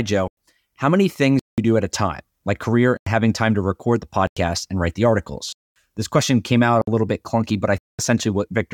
Joe. How many things you do at a time, like career and having time to record the podcast and write the articles? This question came out little bit clunky, but I essentially what Victor